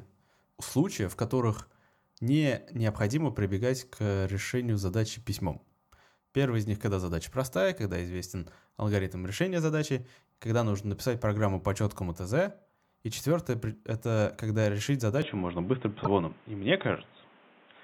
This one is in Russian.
случая, в которых не необходимо прибегать к решению задачи письмом. Первый из них, когда задача простая, когда известен алгоритм решения задачи, когда нужно написать программу по четкому ТЗ. И четвертое, это когда решить задачу можно быстро созвоном. И мне кажется,